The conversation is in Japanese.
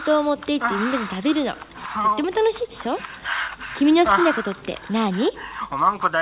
当を持って行ってみんなで食べるのとっても楽しいでしょ君の好きなことって何おまんこだ